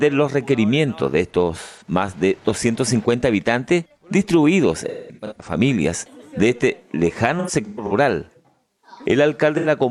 los requerimientos de estos más de 250 habitantes distribuidos en 50 familias de este lejano sector rural. El alcalde la